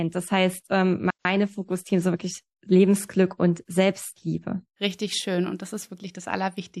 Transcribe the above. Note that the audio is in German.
Das heißt, ähm, meine Fokusthemen sind wirklich Lebensglück und Selbstliebe. Richtig schön. Und das ist wirklich das Allerwichtigste